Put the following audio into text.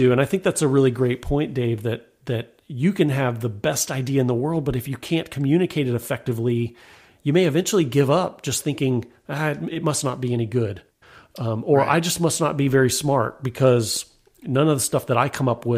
do, and I think that's a really great point, Dave. That that you can have the best idea in the world, but if you can't communicate it effectively, you may eventually give up, just thinking ah, it must not be any good, um, or right. I just must not be very smart because none of the stuff that I come up